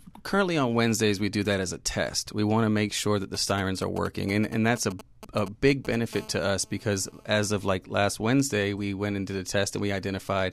currently on Wednesdays we do that as a test. We want to make sure that the sirens are working, and and that's a a big benefit to us because as of like last Wednesday, we went into the test and we identified